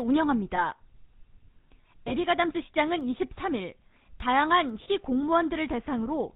운영합니다. 에리가담스 시장은 23일 다양한 시 공무원들을 대상으로